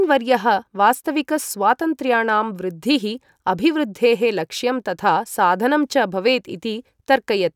वर्यः वास्तविक स्वातन्त्र्याणां वृद्धिः अभिवृद्धेः लक्ष्यं तथा साधनं च भवेत् इति तर्कयति।